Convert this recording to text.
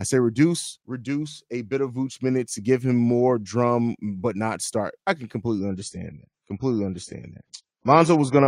I say reduce, reduce a bit of Vooch minutes to give him more drum, but not start. I can completely understand that. Completely understand that. Lonzo was going